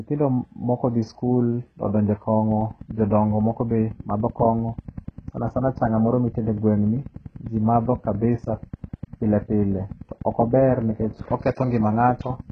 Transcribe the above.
Nyithindo maok odhi sikul odonjo e kong'o, jodongo moko be madho kong'o. Sana sana chang'a moro mitede e gweng'ni ji madho [cs kabisa pile pile. Ok ober nikech oketho ngima ng'ato,